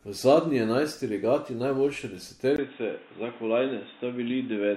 V zadnji, enajsti regati najboljše deseterice za kolajne sta bili